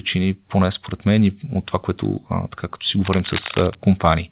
причини, поне според мен и от това, което а, така като си говорим с а, компании.